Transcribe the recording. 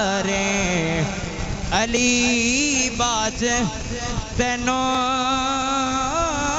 अली बाज तेनो